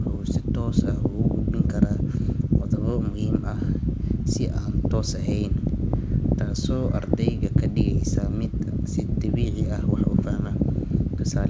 si toos ah ugu gudbin karaa qodobbo muhiim ah si aan toos ahayn, taasoo ardayga ka dhigaysa mid si dabiici ah wax u fahma. Tusaale